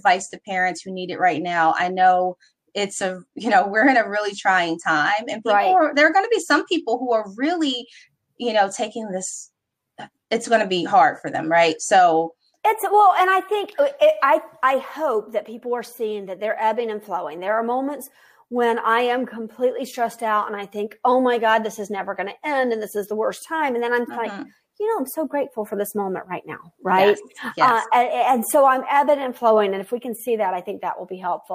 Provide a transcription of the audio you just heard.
advice to parents who need it right now. I know it's a you know we're in a really trying time, and people right. are, there are going to be some people who are really you know taking this. It's going to be hard for them, right? So it's well, and I think uh, it, I I hope that people are seeing that they're ebbing and flowing. There are moments when I am completely stressed out and I think, oh my God, this is never going to end and this is the worst time. And then I'm uh-huh. like, mm-hmm you know, I'm so grateful for this moment right now, right? Yes. yes. Uh, and, and, so I'm ebbing and flowing. And if we can see that, I think that will be helpful.